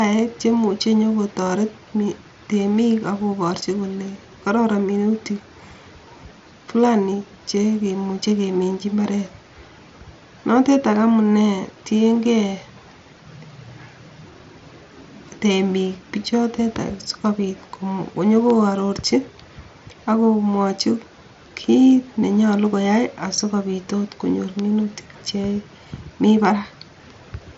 chemuche nyokotoret temik akoborji kole kororon minutik flani che kemuche keminji mbaret, notetak amunee tiengee [temik bichotet asikobiit konyokoarorchi akomwochi kiit nenyolu koyai asikobiit ot konyor minutik chemi barak.